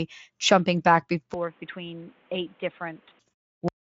jumping back and forth between eight different ones.